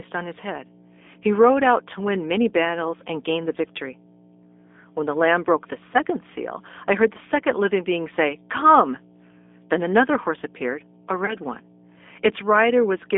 on his head. He rode out to win many battles and gain the victory. When the lamb broke the second seal, I heard the second living being say, Come! Then another horse appeared, a red one. Its rider was